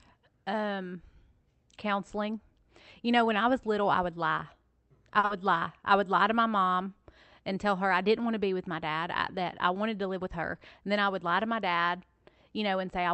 Um, counseling. You know, when I was little, I would lie. I would lie. I would lie to my mom and tell her I didn't want to be with my dad, I, that I wanted to live with her. And then I would lie to my dad, you know, and say I